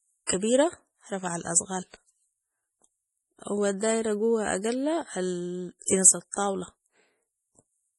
كبيرة رفع الأثقال والدايرة قوه أقلا التنس الطاولة